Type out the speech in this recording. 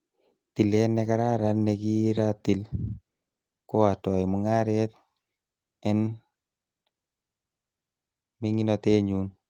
Tilet nekararan nekiratil, ko atoi mungaret en menginotenyun.